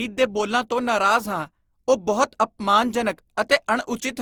ਗੀਤ ਦੇ ਬੋਲਾਂ ਤੋਂ ਨਾਰਾਜ਼ ਹਾਂ। ਉਹ ਬਹੁਤ ਅਪਮਾਨਜਨਕ ਅਤੇ ਅਣਉਚਿਤ